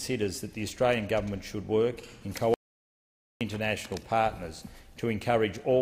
considers that the Australian government should work in international partners to encourage all